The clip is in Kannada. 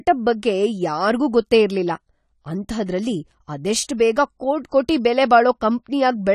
ಬಗ್ಗೆ ಯಾರ್ಗೂ ಗೊತ್ತೇ ಇರ್ಲಿಲ್ಲ, ಅಂಥಾದ್ರಲ್ಲಿ ಅದೆಷ್ಟ್‌ ಬೇಗ ಕೋಟ್ಕೋಟಿ ಬೆಲೆಬಾಳೋ ಕಂಪ್ನಿಯಾಗ್